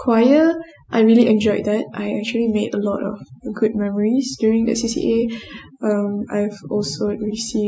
choir I really enjoyed that I actually made a lot of good memories during that C_C_A um I've also received